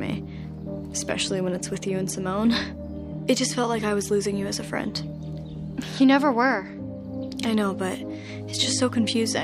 me, especially when it's with you and Simone. It just felt like I was losing you as a friend. You never were. I know, but it's just so confusing,